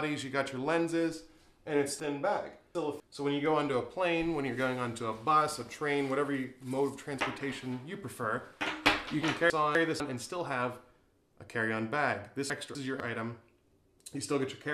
bodies, you got your lenses, and it's still a thin bag. So when you go onto a plane, when you're going onto a bus, a train, whatever mode of transportation you prefer, you can carry this on and still have a carry-on bag. This is your extra item. You still get your